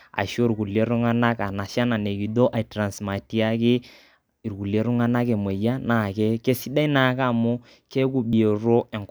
ashu irkulie tung'anak anashe ena nikijo aitransmatiaki irkuliek tung'anak emueyian naake kesidai naake amu keaku bioto enkop